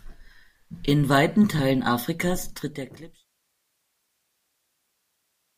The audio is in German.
In weiten Teilen Afrikas tritt der Klippschliefer gemeinsam mit dem Buschschliefer